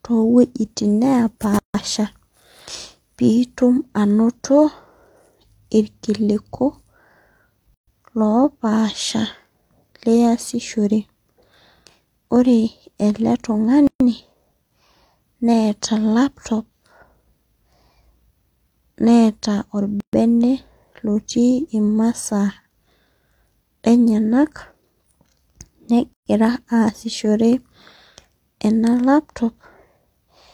too wejitin napaasha pitum anoto irkiliku loopasha liyasishore. Ore ele tung'ani neeta laptop neeta orbene otii imasaa enyenak negira aasishore ena laptop